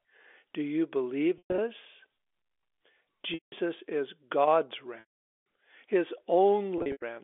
Do you believe this? Jesus is God's ransom, his only